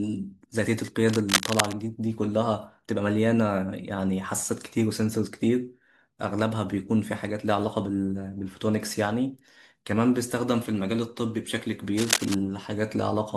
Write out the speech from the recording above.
ال- ذاتية القيادة اللي طالعة جديد دي كلها بتبقى مليانة يعني حساسات كتير وسنسورز كتير أغلبها بيكون في حاجات ليها علاقة بال- بالفوتونكس يعني كمان بيستخدم في المجال الطبي بشكل كبير في الحاجات ليها علاقة